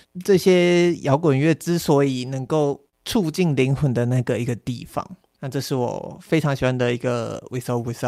这些摇滚乐之所以能够促进灵魂的那个一个地方。那这是我非常喜欢的一个《w i t h o r t Without